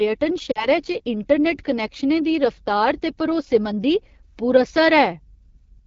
पर्यटन शैह्‌रे च इंटरनैट्ट कनैक्शनें दी रफ्तार ते भरोसेमंदी पुरअसर ऐ।